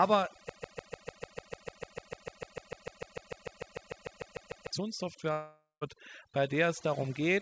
Aber Marketing-Automationssoftware bei der es darum geht,